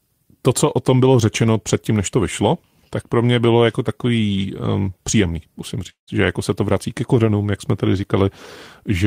to, co o tom bylo řečeno předtím, než to vyšlo, tak pro mě bylo jako takový um, příjemný, musím říct, že jako se to vrací ke kořenům, jak jsme tady říkali,